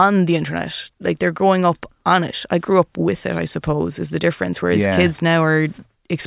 on the internet, like they're growing up on it. I grew up with it, I suppose, is the difference. Whereas yeah. kids now are